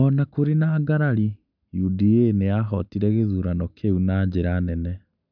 na kũrĩ na ngarari, UDA nĩ yahotire gĩthurano kĩu na njĩra nene.